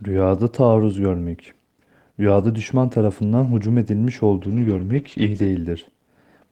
Rüyada taarruz görmek. Rüyada düşman tarafından hücum edilmiş olduğunu görmek iyi değildir.